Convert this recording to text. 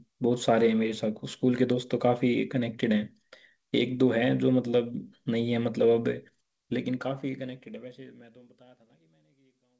बहुत सारे हैं मेरे साथ स्कूल के दोस्त तो काफी कनेक्टेड हैं एक दो हैं जो मतलब नहीं है मतलब अब लेकिन काफी कनेक्टेड है वैसे मैं तो बताया था ना कि मैंने कि एक गांव